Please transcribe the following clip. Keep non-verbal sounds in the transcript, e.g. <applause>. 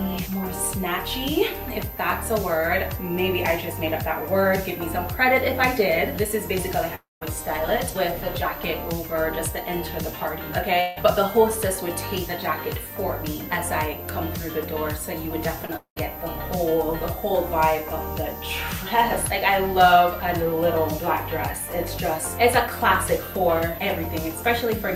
more snatchy, if that's a word. Maybe I just made up that word. Give me some credit if I did. This is basically how would style it with the jacket over just to enter the party, okay? But the hostess would take the jacket for me as I come through the door. So you would definitely get the whole, the whole vibe of the <laughs> dress. Like I love a little black dress. It's just, it's a classic for everything, especially for